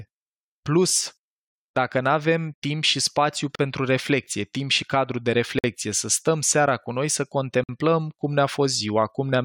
plus dacă nu avem timp și spațiu pentru reflexie, timp și cadru de reflexie, să stăm seara cu noi, să contemplăm cum ne-a fost ziua, cum ne-am